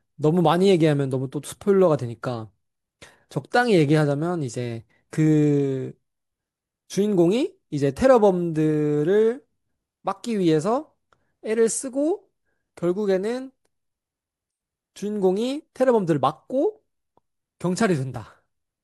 너무 많이 얘기하면 너무 또 스포일러가 되니까 적당히 얘기하자면 이제 그 주인공이 이제 테러범들을 막기 위해서 애를 쓰고 결국에는 주인공이 테러범들을 막고 경찰이 된다라는